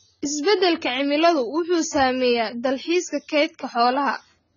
Isbeddelka cimiladu wuxuu saameeyaa dalxiiska kaydka xoolaha.